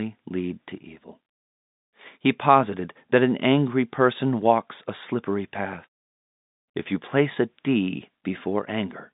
lead to evil. He posited that an angry person walks a slippery path. If you place a D before anger,